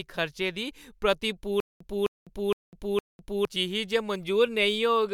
खर्चे दी प्रतिपूर्ति सोची ही जे मंजूर नेईं होग।